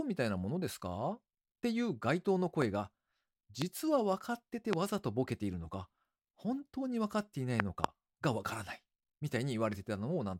みたいなものですかっていう街頭の声が、実は分かっててわざとボケているのか、本当に分かっていないのかが分からない。みたいに言われてたのをなん